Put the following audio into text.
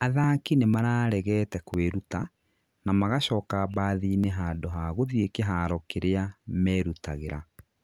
athaki nĩmararegete kwĩruta, na magacoka mbathi-inĩ handũ ha gũthiĩ kĩharo kĩrĩa merutagĩra